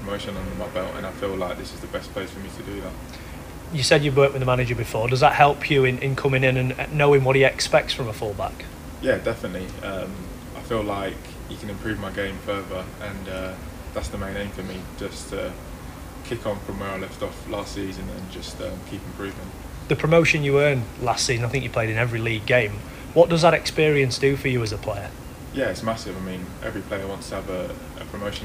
promotion under my belt, and I feel like this is the best place for me to do that. You said you've worked with the manager before. Does that help you in, in coming in and knowing what he expects from a fullback? Yeah, definitely. Um, I feel like he can improve my game further, and uh, that's the main aim for me. Just to kick on from where I left off last season and just um, keep improving. The promotion you earned last season, I think you played in every league game. What does that experience do for you as a player? Yeah, it's massive. I mean, every player wants to have a, a promotion